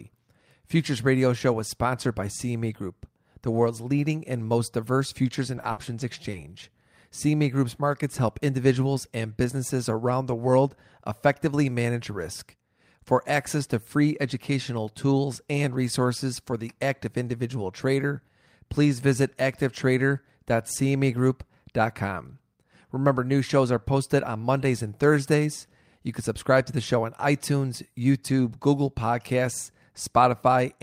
Futures Radio Show was sponsored by CME Group, the world's leading and most diverse futures and options exchange. CME Group's markets help individuals and businesses around the world effectively manage risk. For access to free educational tools and resources for the active individual trader, please visit activetrader.cmegroup.com. Remember, new shows are posted on Mondays and Thursdays. You can subscribe to the show on iTunes, YouTube, Google Podcasts, Spotify,